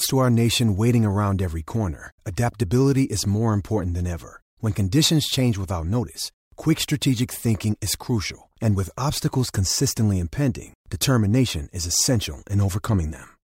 to our nation waiting around every corner adaptability is more important than ever when conditions change without notice quick strategic thinking is crucial and with obstacles consistently impending determination is essential in overcoming them.